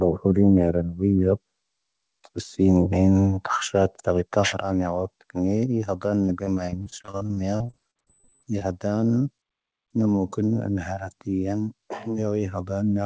ⵀⴰⵙⵀⴰⵔⴰⵜ ⵎⵉ ⴰⵜⴰⵏ ⴰⴽⵀⵉⵜⵉⵢⵢⴰⵏ ⵜⴰⵎⵇ ⵏⴰⵙⵉⵀⴽ ⵡⴰⵔⵜⵇ ⵜⴰⴳⵉⵜ ⵎⴰⵡⴰⵜⵉ ⵎⴰⵀⵉ ⵡⴰⵙⵉ ⴳⴰⵉⵜⴰⴽ